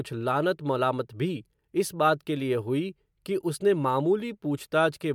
कुछ, लानत मलामत भी, इस बात के लिए हुई, कि उसने मामूली पूछताछ के